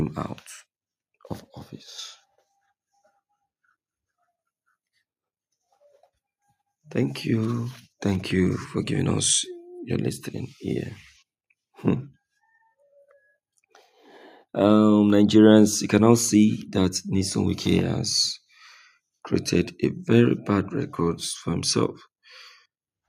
him out of office. Thank you. Thank you for giving us your listening ear. Hmm. Um, Nigerians, you can now see that Nyesom Wike has created a very bad records for himself.